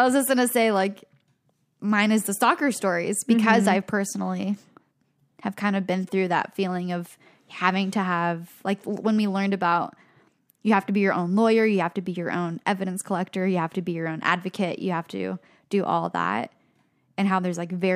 was just going to say, like, mine is the stalker stories because mm-hmm. I personally have kind of been through that feeling of having to have, like, when we learned about you have to be your own lawyer, you have to be your own evidence collector, you have to be your own advocate, you have to do all that, and how there's like very